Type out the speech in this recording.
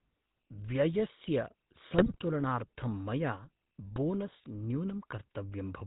व्ययस्य सन्तुलनार्थं मया बोनस् न्यूनं कर्तव्यं